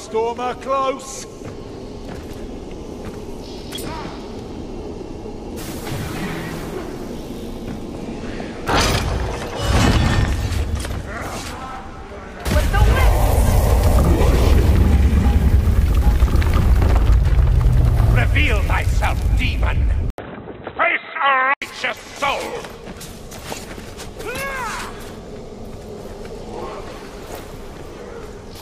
Blightstormer close! a righteous soul!